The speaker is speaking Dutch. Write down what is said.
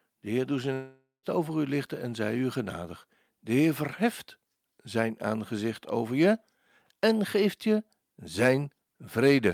De Heer doet zijn over u lichten en zij u genadig. De Heer verheft zijn aangezicht over je en geeft je zijn vrede.